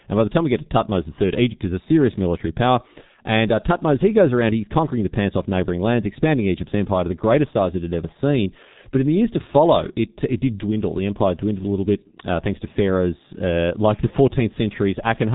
And by the time we get to Thutmose III, Egypt is a serious military power. And uh, he goes around, he's conquering the pants off neighboring lands, expanding Egypt's empire to the greatest size it had ever seen. But in the years to follow, it, it did dwindle. The empire dwindled a little bit uh, thanks to pharaohs uh, like the 14th century's